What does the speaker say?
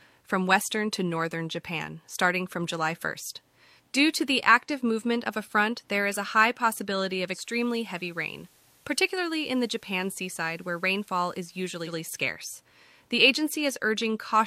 from western to northern Japan, starting from July 1st. Due to the active movement of a front, there is a high possibility of extremely heavy rain, particularly in the Japan seaside where rainfall is usually scarce. The agency is urging caution